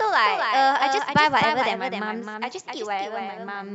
so like uh I just buy whatever that my mums I just eat whatever my